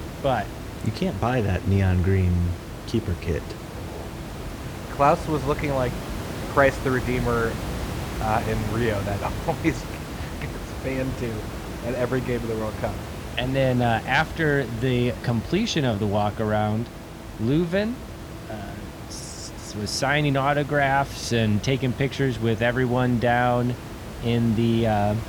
But you can't buy that neon green keeper kit. Oh. Klauss was looking like Christ the Redeemer uh, in Rio that always gets panned to at every game of the World Cup. And then uh, after the completion of the walk around, Löwen uh, was signing autographs and taking pictures with everyone down in the, uh,